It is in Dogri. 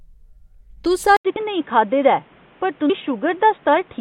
तुस अज्ज नेईं खाद्धे दा ऐ पर तुं'दी शूगर दा स्तर